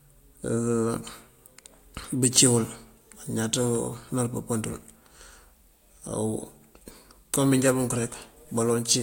bëcí wul añaţ nul pëpën ţul. kom bí njá bunk rek baloŋ cí